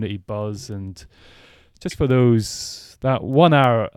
buzz. And just for those, that one hour